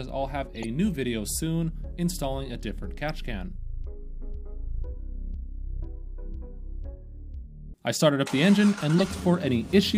I'll have a new video soon installing a different catch can. I started up the engine and looked for any issues